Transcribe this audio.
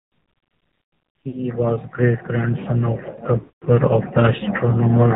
He was the great-grandson of the brother of the astronomer